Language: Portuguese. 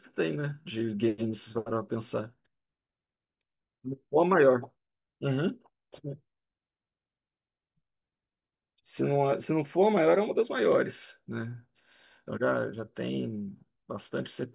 que tem, né? De games, se parar pra pensar. Ou a maior. Uhum. Se não, se não for a maior, é uma das maiores, né? Então já, já tem bastante